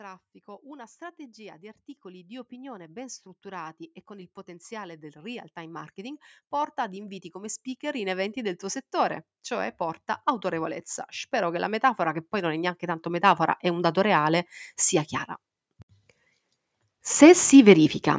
traffico, una strategia di articoli di opinione ben strutturati e con il potenziale del real-time marketing porta ad inviti come speaker in eventi del tuo settore, cioè porta autorevolezza. Spero che la metafora, che poi non è neanche tanto metafora, è un dato reale, sia chiara. Se si verifica